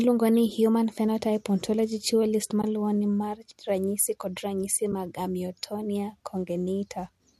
miluongo ni Human Phenotype Ontology chiwo list ma luwoni mar ranyisi kod ranyisi mag Amyotonia congenita.